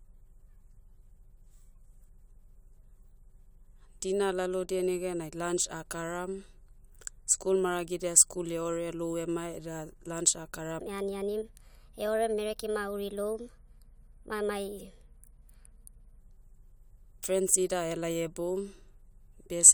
dina lalodiai negenai lunch akaram. School maragidia school eore elou ema eda, lunch akaram eanianim. Eorem mereki ma auri loum. Ma mai, frens ida ahelai heboum, bese